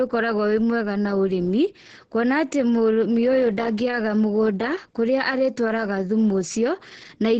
nĩũkoragwo ũrĩ mwega na ũrĩmi, kuona atĩ mũrĩmi ũyũ ndangĩaga mũgũnda, kũrĩa arĩtwaraga thumu ũcio, na